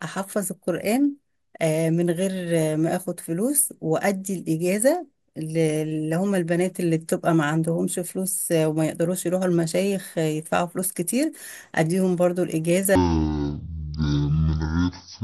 أحفظ القرآن آه، من غير آه، ما أخد فلوس وأدي الإجازة ل- اللي هم البنات اللي بتبقى ما عندهمش فلوس آه، وما يقدروش يروحوا المشايخ آه، يدفعوا فلوس كتير أديهم برضو الإجازة ب- من غير